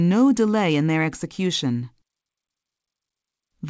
no delay in their execution. The